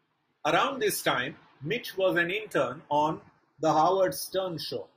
Around this time Mitch was an intern on "The Howard Stern Show".